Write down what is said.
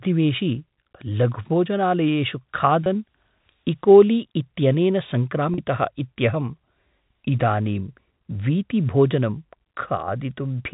प्रतिवेशी लघुभोजनालयेषु खादन् इकोली इत्यनेन सङ्क्रामितः इत्यहम् इदानीं वीथिभोजनं खादितुं